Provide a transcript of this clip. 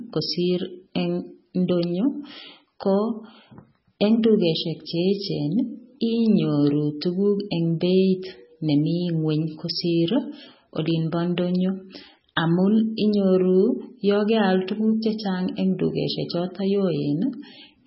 kosiir en ndonyoo ko en dukosiek che eecheen ii inyoruu tuguuk en beit nemii kweeny kosiir ii olimpoo ndonyoo amuun ii inyoruu yaan keyaal tuguuk chechaang en dukosiek chotoon yoen ii